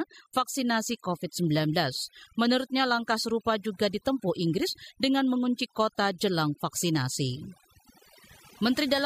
vaksinasi COVID-19. Menurutnya langkah serupa juga ditempuh Inggris dengan mengunci kota jelang vaksinasi. Menteri Dalam